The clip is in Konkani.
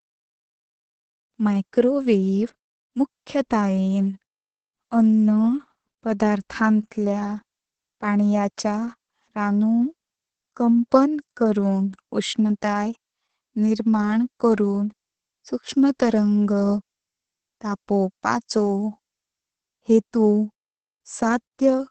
मायक्रोवेव्ह मुख्यतयेन आन्न पदार्थांतल्या पाणीयाच्या रेणूंक कंपन करू अनुष्णताय निर्माण करू सूक्ष्मतरंग तापोवपाचो हेतु साध्य